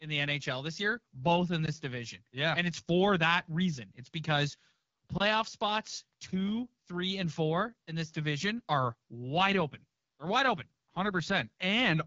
in the NHL this year, both in this division. Yeah, and it's for that reason. It's because playoff spots two, three, and four in this division are wide open. They're wide open. 100%. And